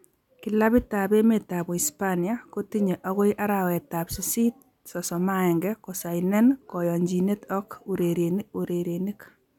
Kilabitab emetab Uispania kotinye agoi arawetab sisit 31, kosainen koyonchinet ak urerenik